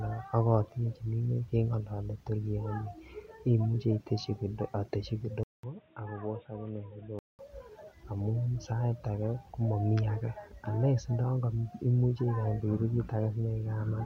anan ak kotinye chemii ngweny kengolole tor kiyonchine , amuche oteshi kidogo ak kobos akine kidogo amun sait akee komomi akee unless ndoyon komuchi ikany pikipikit akee sinyoikaman